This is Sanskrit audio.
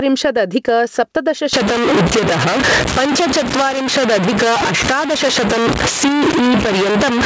एकचत्वारिंशदधिक सप्तदशशतं इत्यतः पञ्चचत्वारिंशदधिक अष्टादशशतं सीई पर्यन्तं